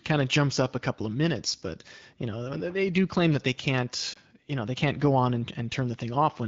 kind of jumps up a couple of minutes but you know they do claim that they can't you know they can't go on and, and turn the thing off when